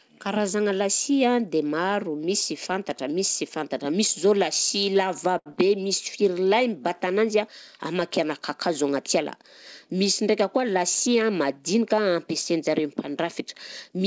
Karazagna lasy a dia maro, misy fantatra, misy sy fantatra, misy zao lasy lava be misy firy lahy mibata ananjy a amakiàna kakazo agnaty ala, misy ndraika koa lasy a madinika ampiasain'jareo mpandrafitra,